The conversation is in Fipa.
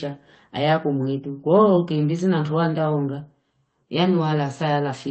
Aya kumuhituku. Kwa oki ndizi na tuwanda wonga. Yani muhala saya rafiki.